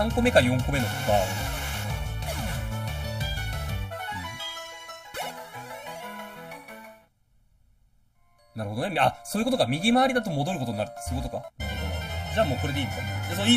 個目か4個目のバーを。なるほどね。あ、そういうことか。右回りだと戻ることになるって、そういうことか。なるほどな。じゃあもうこれでいいのか。な。で、そう、イー